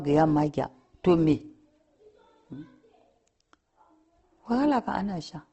gi ya michael toh mai? wahala kam ana sha